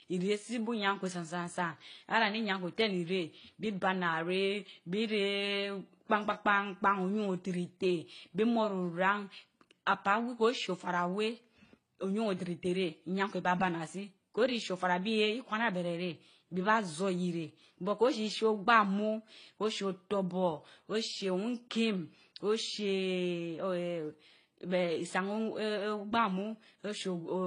ireh sii bu nyanhweh san san san san arah nii iyankweh ten ireh, bi baána reh, bi reh kpan kpan kpaa oyun okireteh bi moóró oran apaagwi ko shie ofara wéh oyun otirirekeh iyankweh iibaa banasi. ko ji shie ofarawa weh irwana abereh reh bi ba zoh iyireh but kio shishie ogbaamu, ochie otorbor, ochie owinkim ochie eenn beensan eee ogbamu, ochie